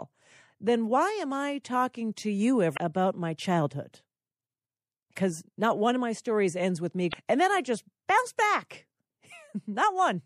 Then why am I talking to you every about my childhood? because not one of my stories ends with me and then I just bounce back. not one.